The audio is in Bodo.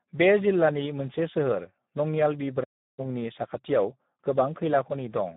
बे जिल्लानि मोनसे सोहोर नंयालबिब्रा मुंनि साखाथियाव गोबां खैला खनि दं।